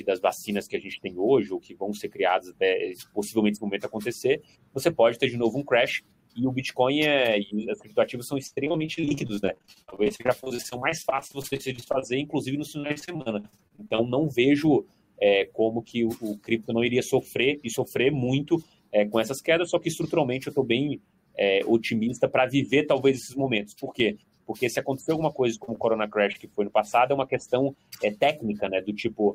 das vacinas que a gente tem hoje, ou que vão ser criadas até possivelmente esse momento acontecer, você pode ter de novo um crash. E o Bitcoin é, e as criptoativas são extremamente líquidos, né? Talvez seja a posição mais fácil você se desfazer, inclusive nos finais de semana. Então, não vejo é, como que o, o, cripto não iria sofrer e sofrer muito é, com essas quedas, só que estruturalmente eu estou bem é, otimista para viver talvez esses momentos. Por quê? Porque se acontecer alguma coisa como o Corona Crash que foi no passado, é uma questão é, técnica, né? Do tipo,